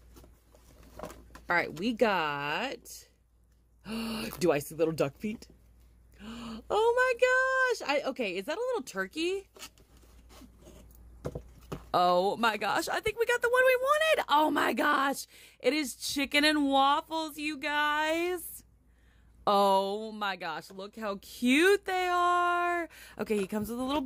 All right, we got. Do I see little duck feet? Oh my gosh! I okay, is that a little turkey? Oh my gosh, I think we got the one we wanted. Oh my gosh. It is chicken and waffles, you guys. Oh my gosh, look how cute they are. Okay, he comes with a little